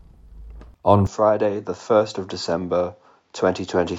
On Friday, the 1st of December 2023,